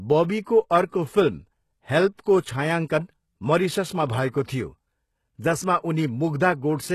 बबीको अर्को फिल्म 'हेल्प'को छायाङ्कन मरिससमा भएको थियो, जसमा उनी मुग्धा गोडसेका